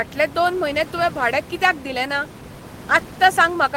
फाटलें दोन म्हयने तुंवें भाडें कित्याक दिले ना? आत्तां सांग म्हाका